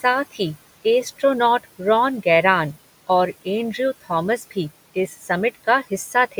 साथ ही astronaut Ron Garan, और एंड्र्यू थॉमस भी, इस समिट का हिस्सा